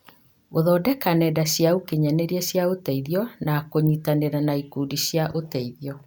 Gũthondeka nenda cia ũkinyanĩria cia ũteithio na kũnyitanĩra na ikundi cia ũteithio